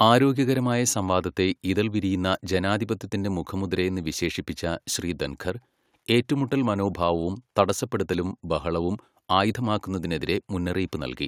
ആരോഗ്യകരമായ സംവാദത്തെ ഇതൾ വിരിയുന്ന ജനാധിപത്യത്തിന്റെ മുഖമുദ്രയെന്ന് വിശേഷിപ്പിച്ച ശ്രീ ധൻഖർ, ഏറ്റുമുട്ടൽ മനോഭാവവും തടസ്സപ്പെടുത്തലും ബഹളവും ആയുധമാക്കുന്നതിനെതിരെ മുന്നറിയിപ്പ് നൽകി.